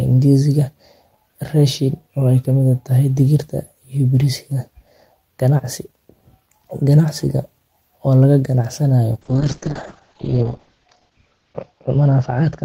indiziga, rashin oo ee kamiid tahay digiirta, ganacsi, ganacsigaa oo laga ganacsanayo qudhaarta iyo cumana facaadka